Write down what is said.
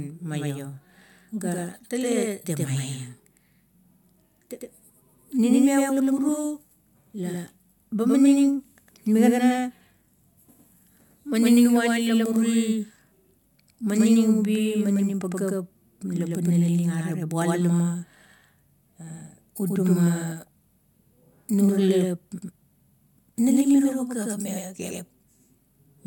maio ga rale gan, temaieng te. Ninimiap ula muru, la bumaning, migana maning luvuan ira mirie, maning ubi, maning pagap leba na ling gare, bualama, uduma, nuralap, nalim miro pageap me kekep,